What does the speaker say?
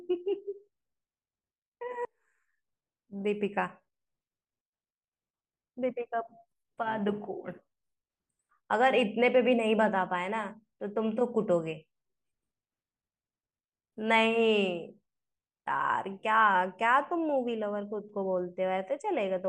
दीपिका दीपिका पादुकोण अगर इतने पे भी नहीं बता पाए ना तो तुम तो कुटोगे नहीं यार क्या क्या तुम मूवी लवर खुद को बोलते हो ऐसे चलेगा